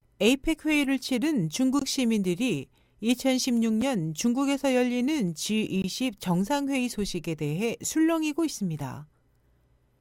에이펙 회의를 치른 중국 시민들이 2016년 중국에서 열리는 G20 정상회의 소식에 대해 술렁이고 있습니다.